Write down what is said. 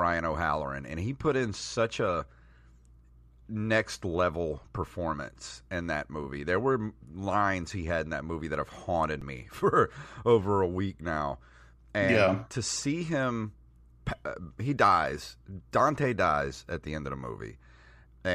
Brian O'Halloran, and he put in such a next level performance in that movie. There were lines he had in that movie that have haunted me for over a week now, and yeah. to see him uh, he dies. Dante dies at the end of the movie,